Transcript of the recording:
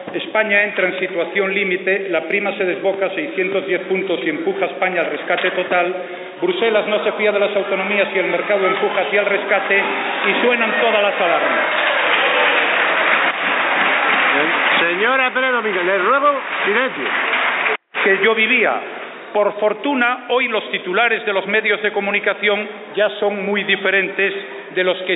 España entra en situación límite, la prima se desboca 610 puntos y empuja a España al rescate total, Bruselas no se fía de las autonomías y el mercado empuja hacia el rescate y suenan todas las alarmas. Señora Pérez Domínguez, le ruego silencio. Que yo vivía por fortuna, hoy los titulares de los medios de comunicación ya son muy diferentes de los que